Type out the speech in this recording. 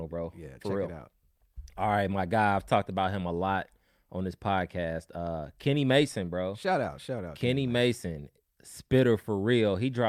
bro. Yeah, check real. it out. All right, my guy. I've talked about him a lot on this podcast. Uh, Kenny Mason, bro. Shout out, shout out. Kenny, Kenny Mason, Mason, Spitter for real. He dropped